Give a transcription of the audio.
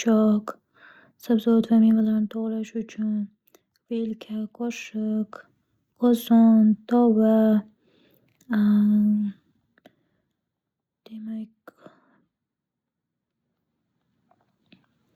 pichoq-sabzavot va mevalarni to'g'rash uchun, vilka, qoshiq, qozon, tova, demak,